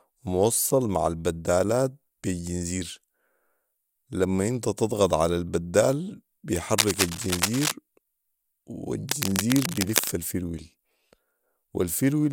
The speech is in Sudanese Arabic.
وموصل مع البدالات بي جنزير لما انت تضغط علي البدال بيحرك الجنزير و الجنزير بيلف الفرول والفرول